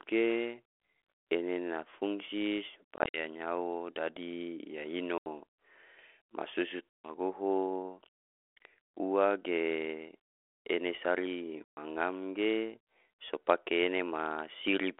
ge ene na fungsi supaya nyao dadi iya ino, masusu toma goho ua ge ene sari ngam ge so pake ene ma sirip